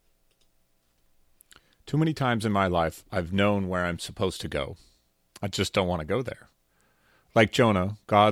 Too many times in my life I've known where I'm supposed to go, I just don't want to go there. Like Jonah, God's